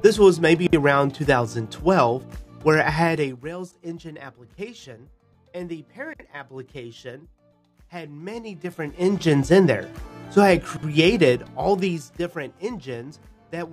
This was maybe around 2012, where I had a Rails engine application, and the parent application had many different engines in there. So I created all these different engines that